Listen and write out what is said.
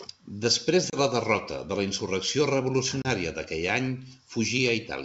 Després la derrota de la insurrecció revolucionària d'aquell any fugí a